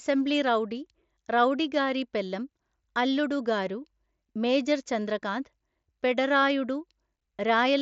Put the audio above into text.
assembly rowdy, Rowdygari Pellam, Alludu Garu, major Chandrakanth, Pedarayudu,